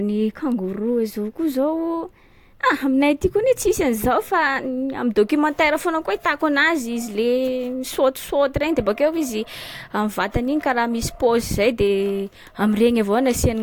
ny kangoroa zao koa zao. Aha! Aminay aty koa ne tsisy an’zao fa n- am'documentaire foana koa ahitako anazy. Izy le misaotisaoty regny de bakeo izy, am'vatany iny karaha misy paosy zay. De am'regny avao ny asiany